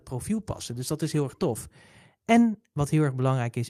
profiel passen. Dus dat is heel erg tof. En wat heel erg belangrijk is,